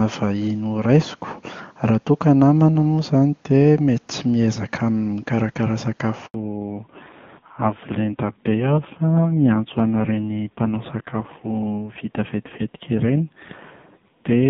vahiny horaisiko, raha toa ka namana moa izany dia mety tsy miezaka mikarakara sakafo avo lenta be aho fa miantso an’ireny mpanao sakafo vita vetivetika ireny